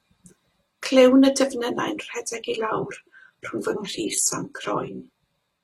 Clywn y defnynnau'n rhedeg i lawr rhwng fy nghrys a'm croen.